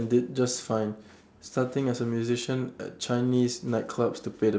and did just fine starting as A musician at Chinese nightclubs to pay the